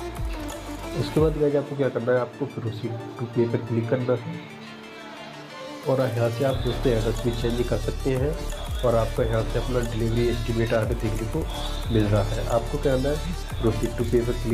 उसके बाद गाइज आपको क्या करना है आपको फिर उसी टू पे पर क्लिक करना है और यहाँ से आप दोस्तों एड्रेस भी चेंज कर सकते हैं और आपको यहाँ से अपना डिलीवरी एस्टिमेट आगे देखने को मिल रहा है आपको क्या करना है प्रोसीड टू पे पर क्लिक